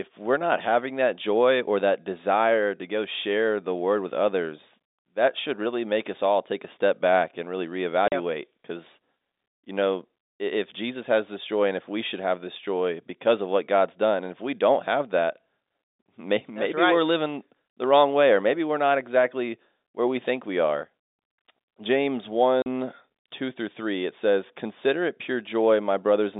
if we're not having that joy or that desire to go share the word with others, that should really make us all take a step back and really reevaluate because, yeah. you know, if Jesus has this joy and if we should have this joy because of what God's done, and if we don't have that, may, maybe right. we're living the wrong way or maybe we're not exactly where we think we are. James 1 2 through 3, it says, Consider it pure joy, my brothers and